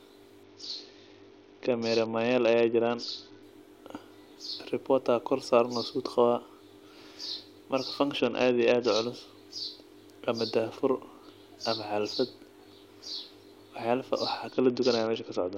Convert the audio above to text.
jeman yal aya jiran reporter suud qawo aya koor san marka function aad iyo uu culus ama daah fur ama xalfad wax kaladuwan aya meesha kasocda.